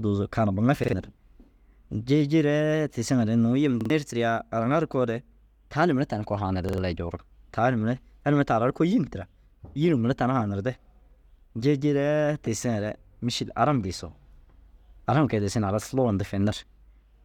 duuzu kanebuŋa finir. Jii jiiree tiisiŋare nuu yim nii ru tiriyaa araŋa ru koore taali mire tani koo haanirdi Allai juurug. Taali mire taali mire taara ru koo yîn tira. Yînuu mire tani haanirdi. Jii jiiree tiisiŋare mîšil aram diisu. Aram kee diisi ni halas luga huntuu finir.